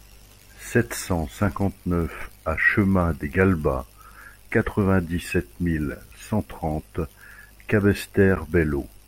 sept cent cinquante-neuf A chemin des Galbas, quatre-vingt-dix-sept mille cent trente Capesterre-Belle-Eau